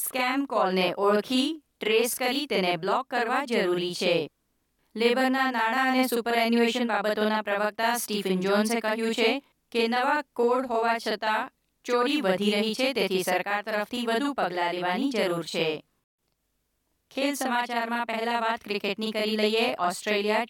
scam કોલને ઓળખી trace કરી તેને બ્લોક કરવા જરૂરી છે લેબરના નાણાં અને સુપર એન્યુએશન બાબતોના પ્રવક્તા સ્ટીફન જોન્સે કહ્યું છે કે નવા કોડ હોવા છતાં ચોરી વધી રહી છે તેથી સરકાર તરફથી વધુ પગલાં લેવાની જરૂર છે ખેલ સમાચારમાં પહેલા વાત ક્રિકેટની કરી લઈએ ઓસ્ટ્રેલિયા